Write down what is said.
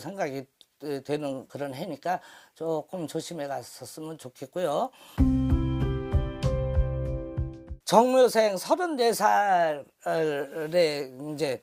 생각이 되는 그런 해니까 조금 조심해 갔었으면 좋겠고요. 정묘생 34살의 이제